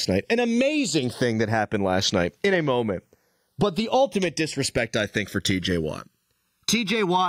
night, an amazing thing that happened last night in a moment. But the ultimate disrespect, I think, for TJ Watt. TJ Watt